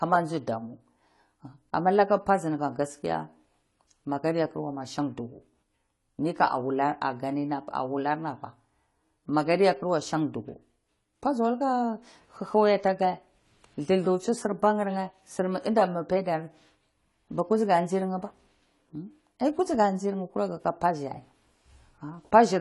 kamazu damu, amma laka oasini kam bakade krwa santuku, nikam a wularna shautu tuku pasi luka hawi d ga, ku lusi sur bana inta mini baitari bakusi ka sorkyiba kura ka sikye kura pasi, pasir